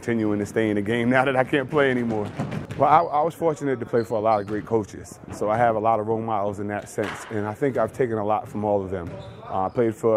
continuing to stay in the game now that I can't play anymore. Well, I, I, was fortunate to play for a lot of great coaches, so I have a lot of role models in that sense, and I think I've taken a lot from all of them. Uh, I played